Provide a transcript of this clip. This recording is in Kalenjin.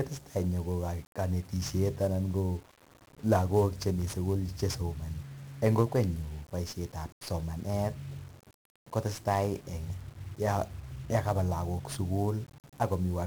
netesetai en yuu ko konetishet anan ko lokok chemii sukul shesomoni en kokwenyun boishet ab somanet kotesetai en yon kaba lokok sukul ak komii